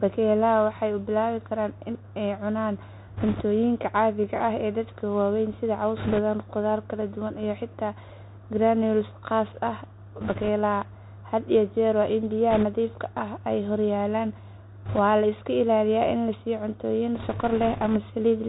bakaylaha waxay bilaabi karaan inay cunaan cuntooyinka caadiga ah ee dadka waaweyn sida caws badan, qudaar kala duwan, iyo xitaa granules khaas u ah bakaylaha. Had iyo jeer waa in biyaha nadiifka ah ay horyaallaan. Waa in la iska ilaaliyaa in la siiyo cuntooyin sonkor leh ama saliid